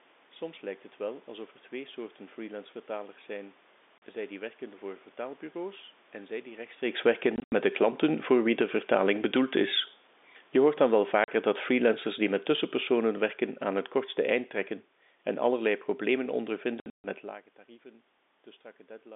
Soms lijkt het wel alsof er twee soorten freelance vertalers zijn: zij die werken voor vertaalbureaus en zij die rechtstreeks werken met de klanten voor wie de vertaling bedoeld is. Je hoort dan wel vaker dat freelancers die met tussenpersonen werken aan het kortste eind trekken en allerlei problemen ondervinden met lage tarieven, te strakke